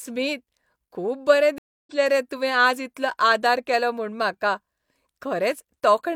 Smith, खूब बरें दिसलें रे तुवें आज इतलो आदार केलो म्हूण म्हाका. खरेंच तोखणाय